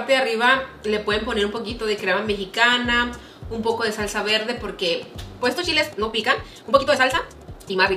parte de arriba le pueden poner un poquito de crema mexicana, un poco de salsa verde, porque pues estos chiles no pican. Un poquito de salsa y más ricas.